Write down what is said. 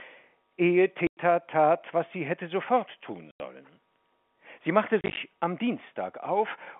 ehe Theta tat, was sie hätte sofort tun sollen. Sie machte sich am Dienstag auf,